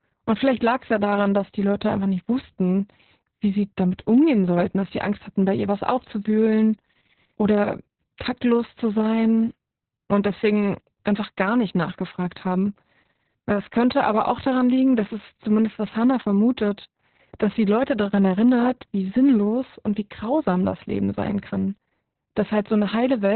Und vielleicht lag es ja daran, dass die Leute einfach nicht wussten, wie sie damit umgehen sollten, dass sie Angst hatten, bei ihr was aufzuwühlen oder taktlos zu sein und deswegen einfach gar nicht nachgefragt haben. Das könnte aber auch daran liegen, dass es zumindest was Hannah vermutet, dass sie Leute daran erinnert, wie sinnlos und wie grausam das Leben sein kann. Dass halt so eine heile